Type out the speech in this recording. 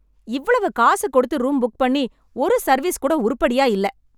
இவ்வளவு காசு கொடுத்து ரூம் புக் பண்ணி ஒரு சர்வீஸ் கூட உருப்படியா இல்ல.